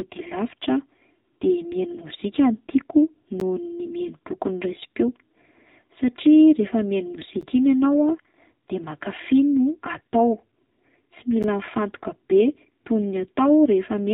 dia lavitra de mihaino mozika no tiako noho ny mihaino boky noraisim-peo satria rehefa mihaino mozika iny ianao a, de mpankafy no atao, tsy mila mifantoka be toy ny atao rehefa